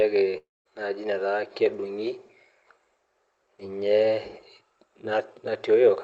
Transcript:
ake naaji netaa kedung'i ninye natioyo